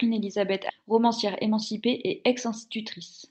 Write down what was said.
Elizabeth romancière émancipée et ex-institutrice...